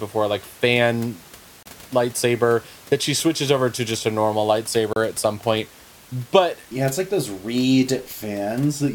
before, like fan lightsaber that she switches over to just a normal lightsaber at some point. But yeah, it's like those reed fans that